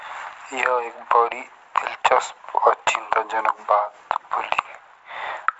यह एक बड़ी दिलचस्प और चिंताजनक बात बोली।